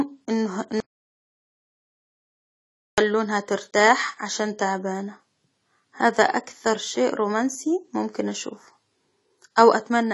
انه -إنهم ويخلونها ترتاح عشان تعبانة، هذا أكثر شيء رومانسي ممكن أشوفه أو أتمنى